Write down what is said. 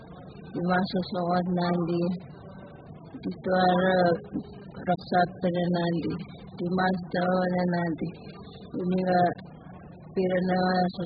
di mas sosoxat nandi di twara raksaat sinandi di mas daxa wana nandi piran nanga xa